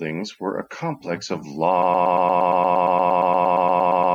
buildings were a complex of log